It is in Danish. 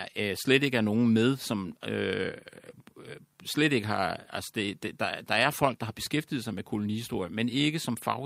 øh, slet ikke er nogen med, som øh, Øh, slet ikke har... Altså det, det, der, der er folk, der har beskæftiget sig med kolonihistorie, men ikke som